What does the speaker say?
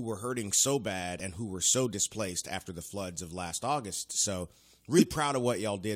were hurting so bad and who were so displaced after the floods of last August. So really proud of what y'all did,